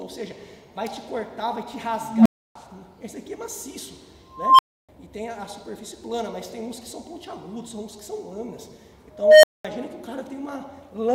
ou seja, vai te cortar, vai te rasgar. Esse aqui é maciço, E tem a, superfície plana, mas tem uns que são pontiagudos, são uns que são lâminas. imagina que o cara tem uma